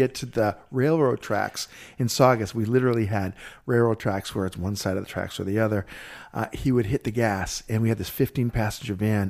get to the railroad track tracks. In Saugus, we literally had railroad tracks where it's one side of the tracks or the other. Uh, he would hit the gas, and we had this 15 passenger van,